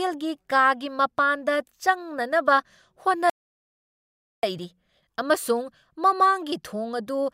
ꯍꯣꯇꯦꯜꯒꯤ ꯀꯥꯒꯤ ꯃꯄꯥꯟꯗ ꯆꯪꯅꯅꯕ ꯍꯣꯠꯅꯗꯨꯅ ꯂꯩꯔꯤ, ꯑꯃꯁꯨꯡ ꯃꯃꯥꯡꯒꯤ ꯊꯣꯡ ꯑꯗꯨ